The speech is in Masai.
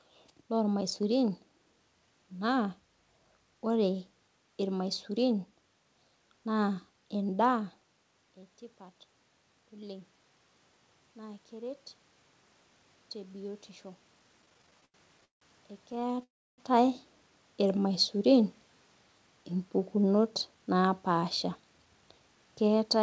lomaisurin na ore irmaisurin na endaa etipat oleng na keret te biotisho ,ore irmaisurin ompukunot napaasha keetae